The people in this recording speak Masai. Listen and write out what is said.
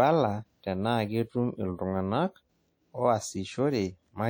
Meibalaa tenaa ketum iltung'anak oasishore